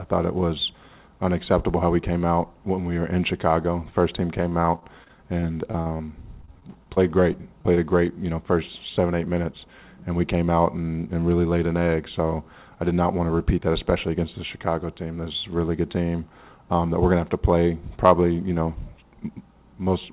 thought it was unacceptable how we came out when we were in Chicago. The first team came out, and um, played great, played a great, you know, first seven, eight minutes, and we came out and, and really laid an egg. So I did not want to repeat that, especially against the Chicago team. This is a really good team um, that we're going to have to play probably, you know, most